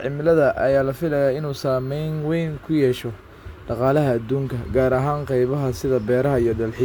cimilada ayaa la filayaa inuu saameyn weyn ku yeesho dhaqaalaha adduunka, gaar ahaan qaybaha sida beeraha iyo